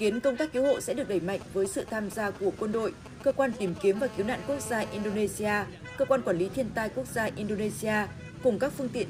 kiến công tác cứu hộ sẽ được đẩy mạnh với sự tham gia của quân đội, cơ quan tìm kiếm và cứu nạn quốc gia Indonesia, cơ quan quản lý thiên tai quốc gia Indonesia cùng các phương tiện